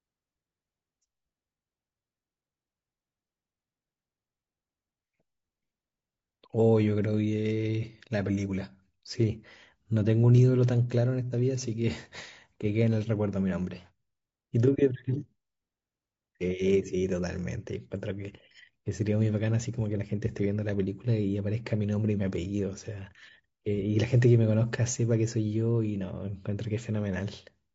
Oh, yo creo que la película. Sí, no tengo un ídolo tan claro en esta vida, así que que quede en el recuerdo mi nombre. ¿Y tú qué prefieres? Sí, sí, totalmente. Encuentro que, que sería muy bacán así como que la gente esté viendo la película y aparezca mi nombre y mi apellido, o sea, eh, y la gente que me conozca sepa que soy yo y no, encuentro que es fenomenal.